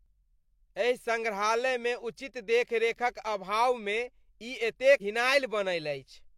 एहि सङ्ग्रहालय मे उचित देखरेखक अभाव मे ई एतेक घिनायल बनल अछि